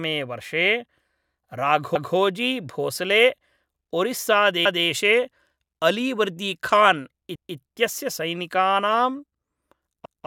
वर्षे राघोजी भोसले ओरिस्सादेशे अलीवर्दीखान् इत्यस्य सैनिकानाम्